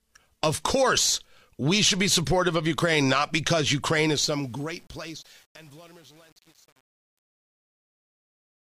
Of course, we should be supportive of Ukraine, not because Ukraine is some great place and Vladimir Zelensky is some great guy or anything